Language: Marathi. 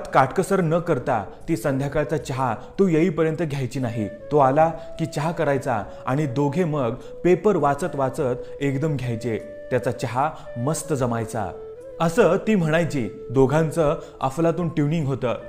काटकसर न करता ती संध्याकाळचा चहा तो येईपर्यंत घ्यायची नाही तो आला की चहा करायचा आणि दोघे मग पेपर वाचत वाचत एकदम घ्यायचे त्याचा चहा मस्त जमायचा असं ती म्हणायची दोघांचं अफलातून ट्युनिंग होतं